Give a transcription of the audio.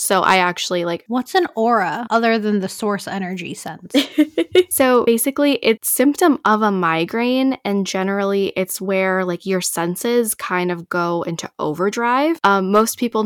So I actually like What's an aura other than the source energy? energy sense. so basically, it's symptom of a migraine, and generally, it's where like your senses kind of go into overdrive. Um, most people